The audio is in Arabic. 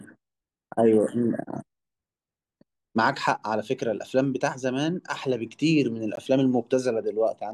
ايوه م- معاك حق على فكرة الافلام بتاع زمان احلى بكتير من الافلام المبتذلة دلوقتي